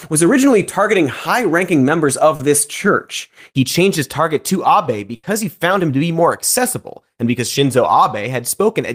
was originally targeting high ranking members of this church. He changed his target to Abe because he found him to be more accessible and because Shinzo Abe had spoken at